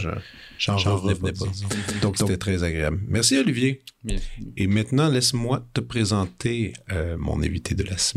j'en revenais pas, disons. Mm-hmm. Donc c'était très agréable. Merci Olivier. Et maintenant, laisse-moi te présenter euh, mon invité de la